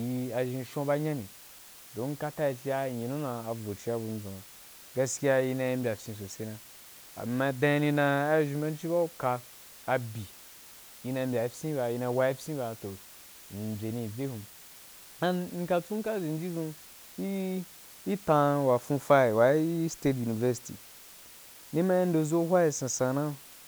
yî a zhen shu ba myani don kata i cha a voyi ci’a a bun dzun ba, gaskiya i na yi mbya fyin so sai na m’naī dan yi ni da ai shī banci bau ka, abyi ina yi mbya yi fyin ba ina yi wai fyin ba ton m’byeni bye bye hun. Ma cun mka xhen yi dʒun, m’m, gi tan wa fon fa i gi state university ni ma yi nde zo huhi sansan na,